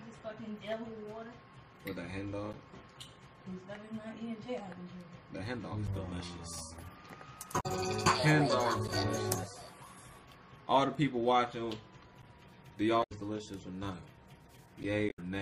fucking devil water. With that hen dog? He's definitely not ENJ out of The hen dog is delicious. Hen dog is delicious. All the people watching, do y'all is delicious or not? Yay nay?